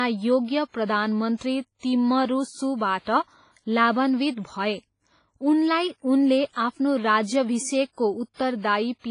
योग्य प्रधानमन्त्री तिम्मरुसुबाट लाभान्वित भए। उनलाई उनले आफ्नो राज्याभिषेकको उत्तरदायी